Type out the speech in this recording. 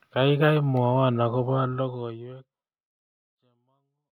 Gaigai mwowon agoba logoywek chemangu